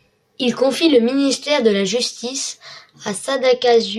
Il confie le ministère de la Justice à Sadakazu